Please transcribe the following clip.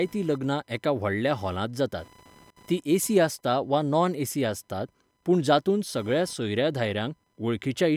जायतीं लग्नां एका व्हडल्या हाॅलांत जातात. तीं एसी आसता वा नॉन एसी आसतात, पूण जातूंत सगळ्या सोयऱ्या दायऱ्यांक, वळखीच्या